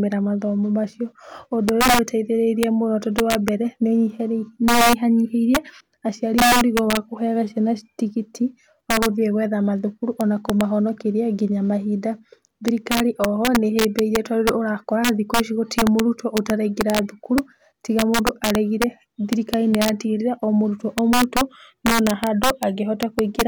mathomo macio, ũndũ ũyũ nĩũteithĩrĩrie mũno tondũ wa mbere, nĩũnyihanyihirie aciari mũrigo wa kũheaga ciana tigiti wagũthiĩ gwentha mathukuru ona kũmahonokia nginyagia mahinda, thirikari oho nĩhĩbĩirie tondũ ũrakora thikũ ici gũtirĩ mũritwo ataraingĩra thukuru tiga mũndũ aragire, thirikari ĩratigĩrĩra omũrutwo omũrutwo nĩona handũ angĩhota kũingĩra